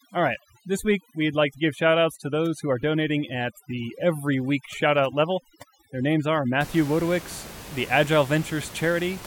All right. This week, we'd like to give shout outs to those who are donating at the every week shout out level. Their names are Matthew Wodowicz, the Agile Ventures Charity,